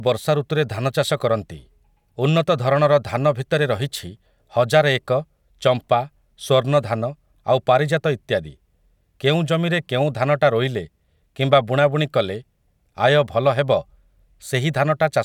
ବର୍ଷାଋତୁରେ ଧାନଚାଷ କରନ୍ତି । ଉନ୍ନତ ଧରଣର ଧାନ ଭିତରେ ରହିଛି ହଜାର ଏକ, ଚମ୍ପା, ସ୍ୱର୍ଣ୍ଣଧାନ ଆଉ ପାରିଜାତ ଇତ୍ୟାଦି । କେଉଁ ଜମିରେ କେଉଁ ଧାନଟା ରୋଇଲେ କିମ୍ବା ବୁଣାବୁଣି କଲେ ଆୟ ଭଲ ହେବ ସେହି ଧାନଟା ଚାଷ